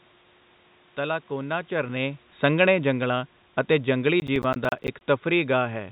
ਤਲਾਕੋਨਾ ਝਰਨੇ, ਸੰਘਣੇ ਜੰਗਲਾਂ ਅਤੇ ਜੰਗਲੀ ਜੀਵਾਂ ਦਾ ਇੱਕ ਤਫ਼ਰੀਹਗਾਹ ਹੈ।